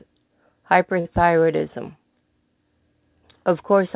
hyperthyroidism. Of course,